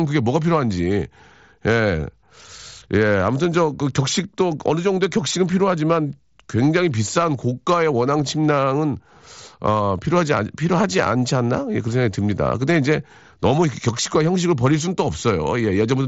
그게 뭐가 필요한지. 예. 예, 아무튼 저그 격식도 어느 정도 격식은 필요하지만 굉장히 비싼 고가의 원앙 침낭은 어 필요하지 필요하지 않지 않나? 예, 그런 생각이 듭니다. 근데 이제 너무 격식과 형식을 버릴 수는 또 없어요. 예, 예전부터